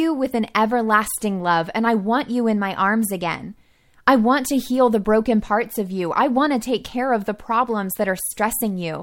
you with an everlasting love, and I want you in my arms again. I want to heal the broken parts of you. I want to take care of the problems that are stressing you.